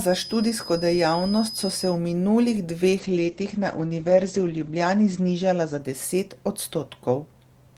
za študijsko dejavnost so se v minulih dveh letih na Univerzi v Ljubljani znižala za deset odstotkov.